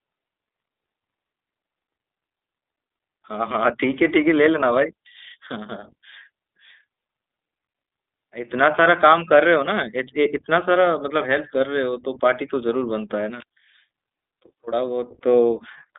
हाँ हाँ हाँ, ठीक है ठीक है ले लेना भाई हाँ हाँ हाँ। इतना सारा काम कर रहे हो ना इत, इ- इतना सारा मतलब हेल्प कर रहे हो तो पार्टी तो जरूर बनता है ना तो थोड़ा बहुत तो